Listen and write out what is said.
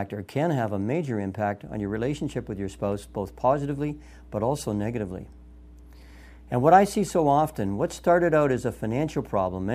or can have a major impact on your relationship with your spouse, both positively but also negatively. And what I see so often, what started out as a financial problem